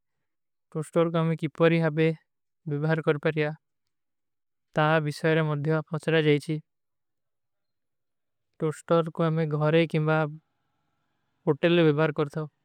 ଟୋସ୍ଟର କୋ ହମେଂ କିପର ହାବେ ଵିଭାର କର ପରିଯା ତା ଵିଶେରେ ମଦ୍ଯାଁ ପଚନା ଜାଈଚୀ ଟୋସ୍ଟର କୋ ହମେଂ ଘହରେ କୀମା ଉଟଲେ ଵିଭାର କରତା ହୋ।